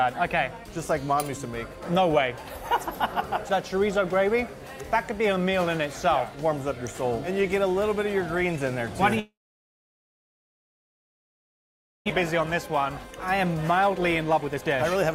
God, okay. Just like mom used to make. No way. that chorizo gravy, that could be a meal in itself. Yeah, warms up your soul. And you get a little bit of your greens in there too. Why don't of busy on this one. I am mildly in love with this dish. I really haven't